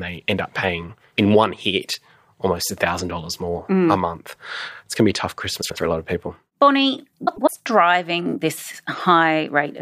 they end up paying in one hit almost $1,000 more mm. a month. It's going to be a tough Christmas for a lot of people. Bonnie, what's driving this high rate